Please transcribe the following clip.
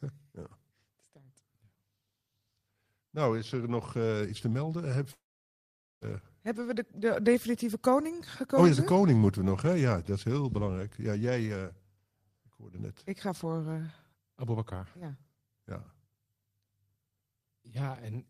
Hè? Ja. Het is tijd. Nou, is er nog eh, iets te melden? Heeft Uh... Hebben we de, definitieve koning gekozen? Oh ja, de koning moeten we nog, hè? Ja, dat is heel belangrijk. Ja, jij... Eh, ik hoorde net... Ik ga voor... Abu Bakar. Ja. Ja. Ja, en